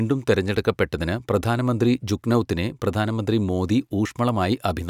വീണ്ടും തിരഞ്ഞെടുക്കപ്പെട്ടതിന് പ്രധാനമന്ത്രി ജുഗ്നൗത്തിനെ പ്രധാനമന്ത്രി മോദി ഊഷ്മളമായി